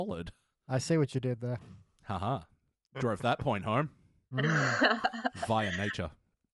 solid. I see what you did there. Haha, drove that point home. Mm. Via nature